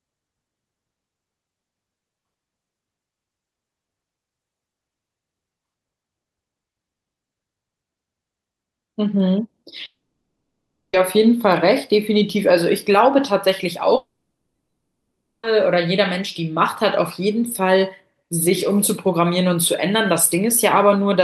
Mhm. dir auf jeden Fall recht, definitiv. Also ich glaube tatsächlich auch, alle oder jeder Mensch die Macht hat, auf jeden Fall sich umzuprogrammieren und zu ändern. Das Ding ist ja aber nur,